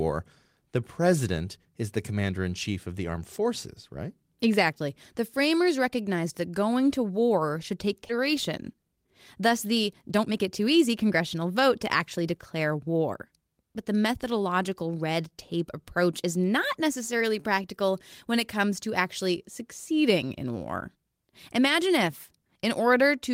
war, the president is the commander in chief of the armed forces, right? Exactly. The framers recognized that going to war should take consideration. Thus, the don't make it too easy congressional vote to actually declare war but the methodological red tape approach is not necessarily practical when it comes to actually succeeding in war. Imagine if, in order